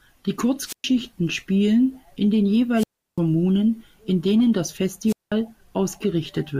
Die Kurzgeschichten spielen in den jeweiligen Kommunen, in denen das Festival ausgerichtet